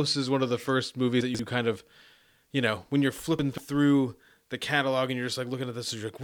is one of the first movies that you kind of, you know, when you're flipping through the catalog and you're just like looking at this and you're like,